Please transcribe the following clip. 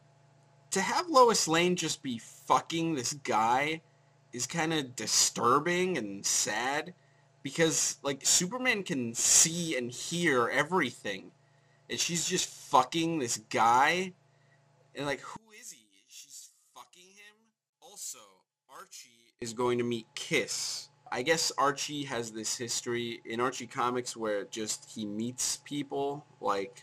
to have Lois Lane just be fucking this guy is kind of disturbing and sad because like Superman can see and hear everything and she's just fucking this guy and like who is he? She's fucking him? Also, Archie is going to meet Kiss I guess Archie has this history in Archie comics where just he meets people. Like